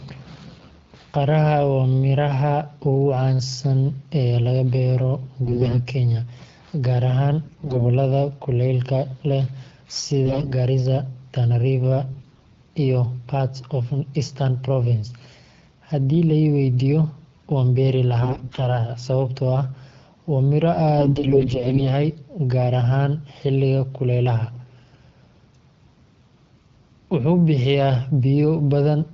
Qaraha waa midhaha ugu caansan ee laga beero gudaha Kenya, gaar ahaan gobollada kuleylka leh sida Garissa, Tana River, iyo parts of Eastern Province. Haddii la i weydiiyo, waan beeri lahaa qaraha sababtoo ah waa miro aad loo jecel yahay, gaar ahaan xilliga kuleylaha. Wuxuu bixiyaa biyo badan,